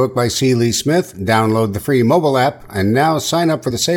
book by C. Lee Smith, download the free mobile app, and now sign up for the